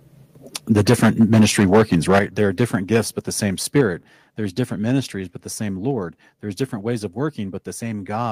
the different ministry workings, right? There are different gifts, but the same Spirit. There's different ministries, but the same Lord. There's different ways of working, but the same God